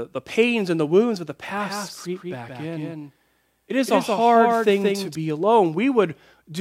the pains and the wounds of the past creep back in it is a hard thing to be alone. We would